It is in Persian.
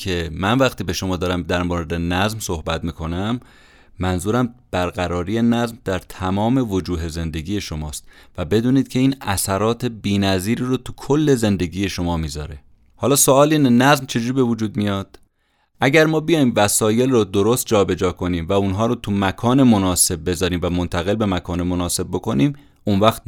که من وقتی به شما دارم در مورد نظم صحبت میکنم منظورم برقراری نظم در تمام وجوه زندگی شماست و بدونید که این اثرات بینظیری رو تو کل زندگی شما میذاره حالا سوال اینه نظم چجوری به وجود میاد اگر ما بیایم وسایل رو درست جابجا جا کنیم و اونها رو تو مکان مناسب بذاریم و منتقل به مکان مناسب بکنیم اون وقت